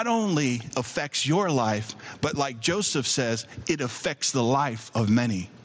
only affects your life, but like Joseph says, it affects the life of many.